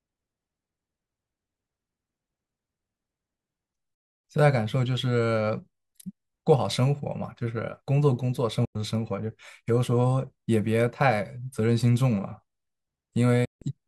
最大感受就是过好生活嘛，就是工作工作，生是生活，就有的时候也别太责任心重了，因为